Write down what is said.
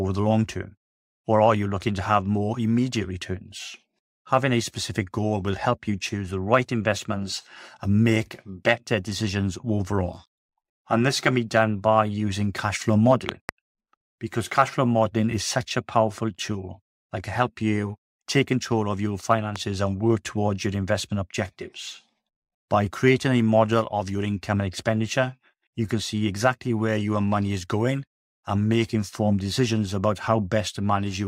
the long term? or are you looking to have more immediate returns? Having a specific goal will help you choose the right investments and make better decisions overall. And this can be done by using cash flow modeling because cash flow modeling is such a powerful tool that can help you take control of your finances and work towards your investment objectives. By creating a model of your income and expenditure, you can see exactly where your money is going and make informed decisions about how best to manage your